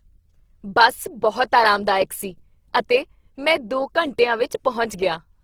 ਬੱਸ ਬਹੁਤ ਆਰਾਮਦਾਇਕ ਸੀ ਅਤੇ ਮੈਂ ਦੋ ਘੰਟਿਆਂ ਵਿੱਚ ਪਹੁੰਚ ਗਿਆ